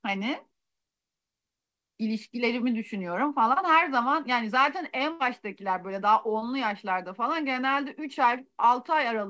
Hani ilişkilerimi düşünüyorum falan. Her zaman yani zaten en baştakiler böyle daha onlu yaşlarda falan genelde 3 ay 6 ay aralığında